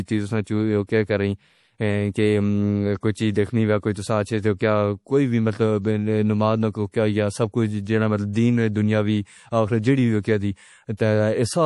چیز چاہو. کوئی چیز دیکھنی ہووے۔ کوئی تساں چنگے تو کیا، کوئی وی مطلب نماز. سب کچھ دین و دنیا، آخرت جیہڑی وی. ایہ سب